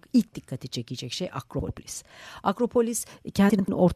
İlk dikkati çekecek şey Akropolis. Akropolis kentin orta